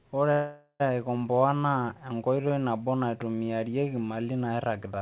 Ore aikomboa naa enkoitoi nabo naitumiarieki mali nairagita